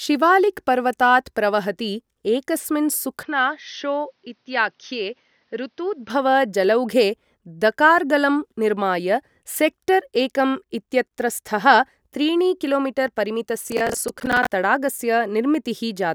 शिवालिक् पर्वतात् प्रवहति एकस्मिन् सुख्ना शो इत्याख्ये ऋतूद्भवजलौघे दकार्गलं निर्माय सेक्टर् एकं इत्यत्रस्थः त्रीणि किलो मीटर् परिमितस्य सुख्ना तडागस्य निर्मितिः जाता।